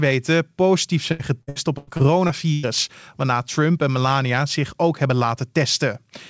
weten positief zijn getest op het coronavirus, waarna Trump en Melania zich ook hebben laten testen.